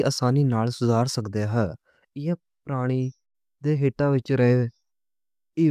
آسانی نال سدھار سکدی ہے۔ یہ پرانے تے حالات وچ رہن دے